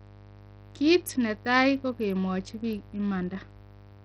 Kit ne tai ko kemwachi bik imanda.